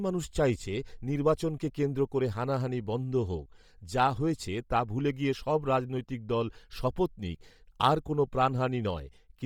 মানুষ চাইছে, নির্বাচনকে কেন্দ্র করে হানাহানি বন্ধ হোক৷যা হয়েছে তা ভুলে গিয়ে সব রাজনৈতিক দল শপথ নিক, আর কোনো প্রাণহানি নয়৷